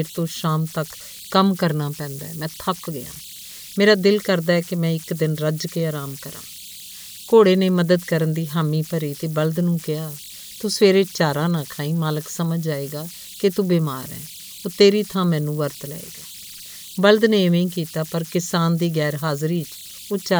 ਤੋਂ ਸ਼ਾਮ ਤੱਕ ਕੰਮ ਕਰਨਾ ਪੈਂਦਾ ਹੈ ਮੈਂ ਥੱਕ ਗਿਆ ਮੇਰਾ ਦਿਲ ਕਰਦਾ ਹੈ ਕਿ ਮੈਂ ਇੱਕ ਦਿਨ ਰੱਜ ਕੇ ਆਰਾਮ ਕਰਾਂ ਘੋੜੇ ਨੇ ਮਦਦ ਕਰਨ ਦੀ ਹਾਮੀ ਭਰੀ ਤੇ ਬਲਦ ਨੂੰ ਕਿਹਾ ਤੂੰ ਸਵੇਰੇ ਚਾਰਾ ਨਾ ਖਾਈ ਮਾਲਕ ਸਮਝ ਜਾਏਗਾ ਕਿ ਤੂੰ ਬਿਮਾਰ ਹੈ ਉਹ ਤੇਰੀ ਥਾਂ ਮੈਨੂੰ ਵਰਤ ਲਏਗਾ ਬਲਦ ਨੇ ਐਵੇਂ ਕੀਤਾ ਪਰ ਕਿਸਾਨ ਦੀ ਗੈਰ ਹਾਜ਼ਰੀ 'ਚ ਉਹ